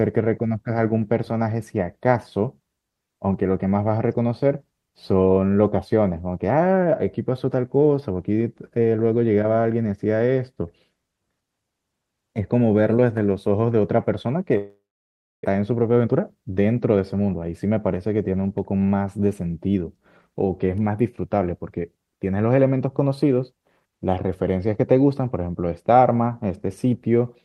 ser que reconozcas algún personaje si acaso, aunque lo que más vas a reconocer son locaciones, como que, ah, aquí pasó tal cosa, o aquí eh, luego llegaba alguien y hacía esto Es como verlo desde los ojos de otra persona que en su propia aventura dentro de ese mundo. Ahí sí me parece que tiene un poco más de sentido o que es más disfrutable porque tienes los elementos conocidos, las referencias que te gustan, por ejemplo, esta arma, este sitio